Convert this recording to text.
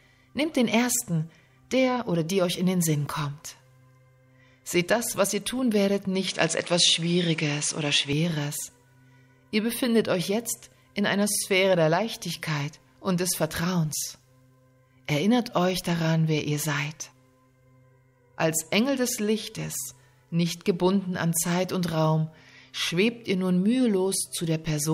Nehmt den ersten, der oder die euch in den Sinn kommt. Seht das, was ihr tun werdet, nicht als etwas Schwieriges oder Schweres. Ihr befindet euch jetzt in einer Sphäre der Leichtigkeit und des Vertrauens. Erinnert euch daran, wer ihr seid. Als Engel des Lichtes, nicht gebunden an Zeit und Raum, schwebt ihr nun mühelos zu der Person,